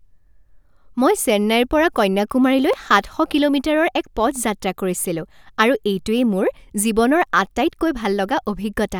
মই চেন্নাইৰ পৰা কন্যাকুমাৰীলৈ সাত শ কিলোমিটাৰৰ এক পথ যাত্ৰা কৰিছিলো আৰু এইটোৱেই মোৰ জীৱনৰ আটাইতকৈ ভাললগা অভিজ্ঞতা